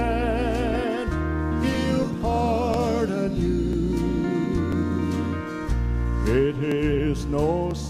is no